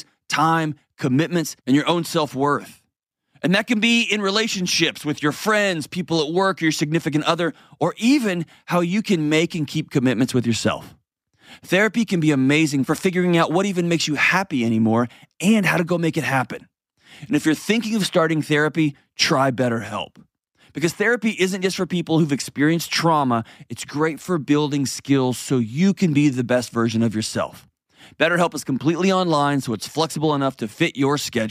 time, commitments, and your own self worth. And that can be in relationships with your friends, people at work, your significant other, or even how you can make and keep commitments with yourself. Therapy can be amazing for figuring out what even makes you happy anymore and how to go make it happen. And if you're thinking of starting therapy, try BetterHelp. Because therapy isn't just for people who've experienced trauma, it's great for building skills so you can be the best version of yourself. BetterHelp is completely online, so it's flexible enough to fit your schedule.